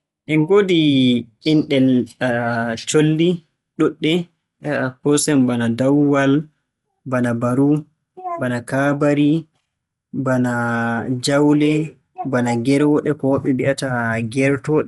En ngoodi inɗe le- colli ɗuuɗɗe, koosen bana dawwal, bana baru, bana kaabari, bana jaawle, bana gerooɗe ko woɓɓe mbi'ata gertooɗe